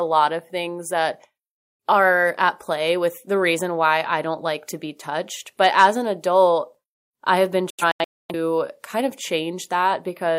lot of things that are at play with the reason why I don't like to be touched. But as an adult, I have been trying to kind of change that because